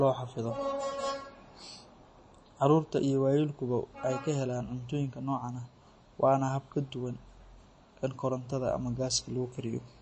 loo xafido. Carruurta iyo waayeelkuba waxay ka helaan cuntooyinka noocan ah, waana hab ka duwan kan korontada ama gaaska lagu kariyo.